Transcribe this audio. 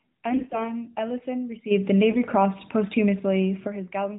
Ensign Ellison received the Navy Cross posthumously for his gallantry